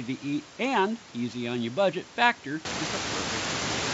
to eat and easy on your budget, Factor is the perfect solution.